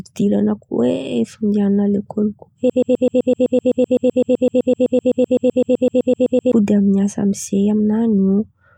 fidiran̈a ko e, fandian̈ana a lekôly koa hipody amy asa amy zay amin̈any io.